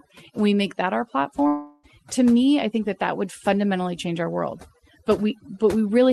and we make that our platform, to me, I think that that would fundamentally change our world. But we, but we really